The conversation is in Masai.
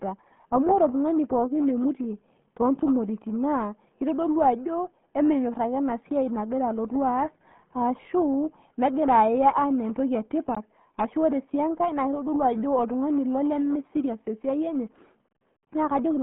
amu ore oltung'ani oimutie too ntumoritin naa kitodolu ake ajo emenyor ake ena siai nagira alotu aas ashu megira aya enaa entoki etipat , ashu kitodolu ajo oltung'ani limisirias tesiai enye, naa